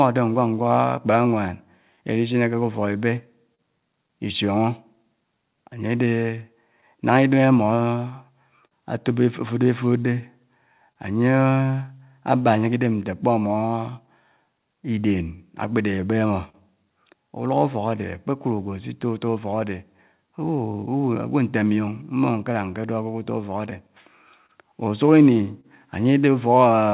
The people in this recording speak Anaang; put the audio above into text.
mmódé nwák nwák ákpáráwán, édi sinèkè k'ufòk ébé isiónó, ányè dé ná idém ámò átókpó éfud éfód dé, ányè bá ányè kè idém nté ákpò ámò idèn ákpèdè èbè ámò, uluk ufòk ádè ákpèkud ágwò si tò utò ufòk ádè ubuhu, ubuhu, ágwò nté ámi o mbòhò nkádá nkè dò ágwò k'utò ufòk ádè. Usuk ini ányè dé ufok